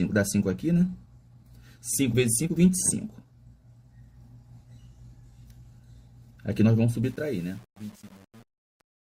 5. Dá 5 aqui, né? 5 vezes 5, 25. Aqui nós vamos subtrair, né? 25 menos 25 é igual a zero.